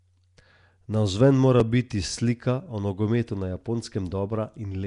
Navzven mora biti slika o nogometu na Japonskem dobra in